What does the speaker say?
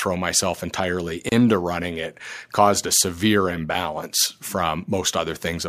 throw myself entirely into running it caused a severe imbalance from most other things in